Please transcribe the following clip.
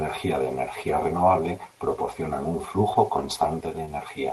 energía de energía renovable proporcionan un flujo constante de energía.